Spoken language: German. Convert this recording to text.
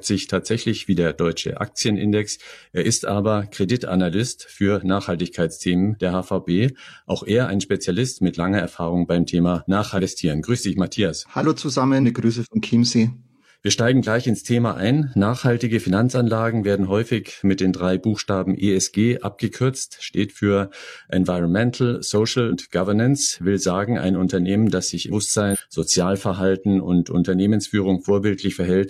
sich tatsächlich wie der deutsche Aktienindex. Er ist aber Kreditanalyst für Nachhaltigkeit Nachhaltigkeitsthemen der HVB. Auch er ein Spezialist mit langer Erfahrung beim Thema nachhaltiges Investieren. Grüß dich, Matthias. Hallo zusammen, schöne Grüße von Chiemsee. Wir steigen gleich ins Thema ein. Nachhaltige Finanzanlagen werden häufig mit den drei Buchstaben ESG abgekürzt, steht für Environmental, Social und Governance, will sagen ein Unternehmen, das sich Umweltbewusstsein, Sozialverhalten und Unternehmensführung vorbildlich verhält,